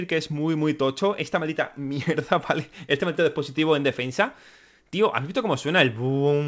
que es muy, muy tocho. Esta maldita mierda, ¿vale? Este maldito dispositivo en defensa Tío, ¿has visto cómo suena el boom,